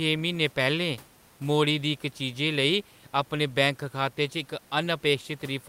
छे म्हीने पैह्‌लें मोड़ी दी इक चीजे लेई अपने बैंक खाते च इक अनअपेक्षत